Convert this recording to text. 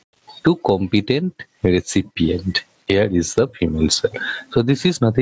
to competent recipient. Here is the female cell. So this is nothing